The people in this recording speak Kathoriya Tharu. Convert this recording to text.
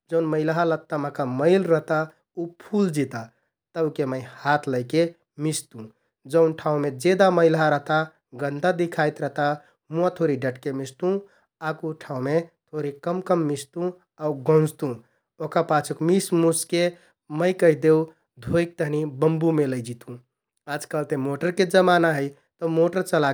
जौन मैलहा लत्ता महका मैल रहता उ फुल जिता । तौके मै हात लैके मिस्तुँ जौन ठाउँमे जेदा मैलहा रहता, गन्दा दिखाइत रहता हुँवाँ थोरि डटके मिस्तुँ । आकु ठाउँमे थोरि कम कम मिस्तुँ आउ गौंजतुँ । ओहका पाछुक मिसमुसके मै कहिदेउ धोइक तहनि बम्बुमे लैजितुँ । आजकाल ते मोटरके जमाना है तौ मोटर चलाके